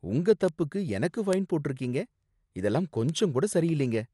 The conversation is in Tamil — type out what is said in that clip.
உங்க தப்புக்கு எனக்கு ஃபைன் போட்டிருக்கீங்க, இதெல்லாம் கொஞ்சம் கூட சரியில்லைங்க.